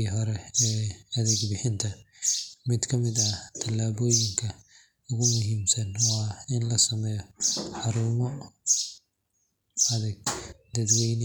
hore ee adeeg bixinta. Mid ka mid ah talaabooyinka ugu muhiimsan waa in la sameeyay xarumo adeeg dadweyne